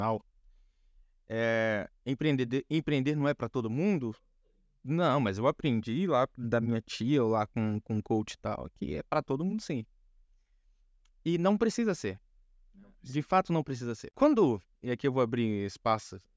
é, empreender, empreender não é para todo mundo? Não, mas eu aprendi lá da minha tia, ou lá com, com um coach e tal, que é para todo mundo sim. E não precisa ser. De fato, não precisa ser. Quando, e aqui eu vou abrir espaço,